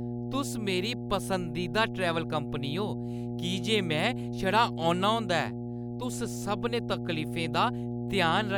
तुस मेरी पसंदीदा ट्रैवल कंपनी ओ की जे में छड़ा औना होंदा ऐ। तुस सभनें तफसीलें दा ध्यान